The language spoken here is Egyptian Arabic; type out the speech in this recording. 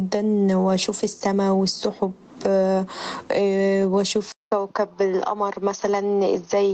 جدا و اشوف السماء و السحب واشوف كوكب القمر مثلا ازاي